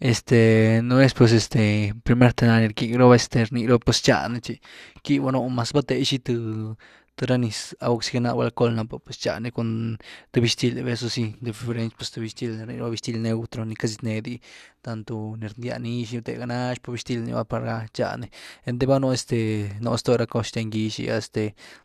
Este nú vezs pues este primer’te ni rgýb raba, rny raba pues tchadny tchi kybyu noh, mas val the xi th ra niz agua oxigenad gulá alcohol nápu, pues txad ni cun th bixtil, eso si de preferencia th bixtil ni rnii raba bixtil neutro ni quiety zietnee di tanto ni rndya nix ni, thega, nax pa bixtil ni va, par txhad ny, einty val nú este nú stoo ra cos xten gýx áh este